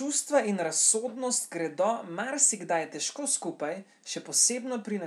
Čustva in razsodnost gredo marsikdaj težko skupaj, še posebno pri